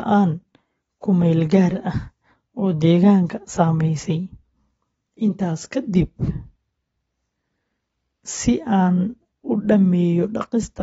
la’aan ku meel gaar ah oo deegaanka saameysay. Intaas kadib, si aan u dhammeeyo dhaqista